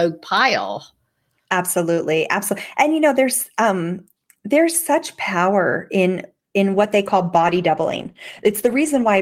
rogue pile. Absolutely. Absolutely. And you know, there's um there's such power in in what they call body doubling. It's the reason why